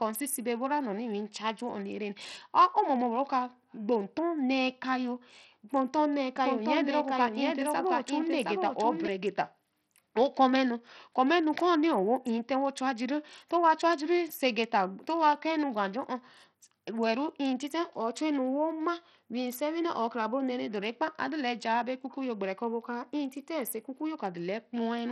kɔ si sebe ɛboo-re we ncha-ju-oni aā a-aw mumu bere ke oka gbo nto ni kayo oya dene oka intite sa be ochu nne agita or obere gitae we kuumenū-oh we intite we chu ajuri nte wa chu ajuri so agita nto wa kenu ɛnu gwe ajo-on we intite or we ma-wii nsa-winee or kraboo oneh re dore ɛkpa a dala ɛjaa bo ɛkuku-oh agbere kɔ̄ bo ka intite so ɛkuku-oh kra dala ɛkpo-ru